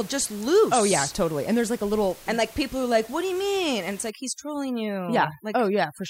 just loose. Oh yeah, totally. And there's like a little and like people are like, "What do you mean?" And it's like he's trolling you. Yeah. Like oh yeah, for